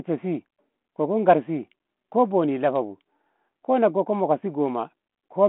si ko go ngarsi ko boni a laha bu kona go ko moka si goma komin